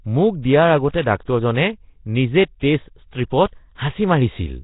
মোক দিয়াৰ আগতে ডাক্তৰজনে নিজে টেষ্ট ষ্ট্ৰিপত হাঁচি মাৰিছিল।